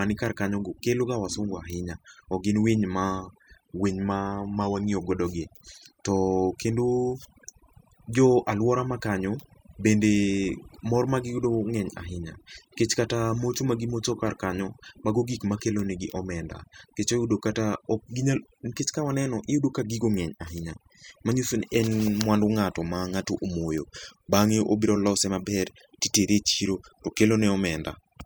mani kar kanyogo keloga wasungu ahinya, ok gin winy ma ,winy ma wang'iyogodo gi. To kendo, jo aluora makanyo bende mor ma giyudo ng'eny ahinya, nikech kata mocho ma gimocho kar kanyo, mago gik makelonegi omenda .Nikech oyudo kata ok ginyal, nikech ka waneno iyudo ka gigo ng'eny ahinya .Manyiso ni en mwandu ng'ato ma ng'ato omoyo bang'e obiro lose maber titere e chiro to kelone omenda.